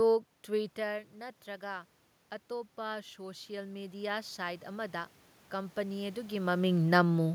Twitter ꯅꯠꯇ꯭ꯔꯒ ꯑꯇꯣꯞꯄ social media site ꯑꯃꯗ ꯀꯝꯄꯅꯤ ꯑꯗꯨꯒꯤ ꯃꯃꯤꯡ ꯅꯝꯃꯨ꯫